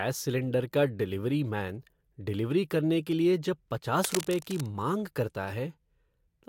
cylinder का delivery man delivery करने के लिए जब पचास रुपये की मांग करता है